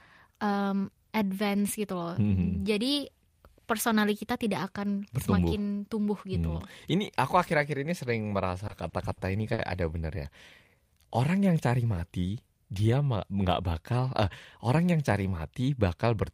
um, advance gitu loh. Hmm. Jadi personali kita tidak akan Bertumbuh. semakin tumbuh gitu. Hmm. Ini aku akhir-akhir ini sering merasa kata-kata ini kayak ada bener ya. Orang yang cari mati dia nggak bakal uh, orang yang cari mati bakal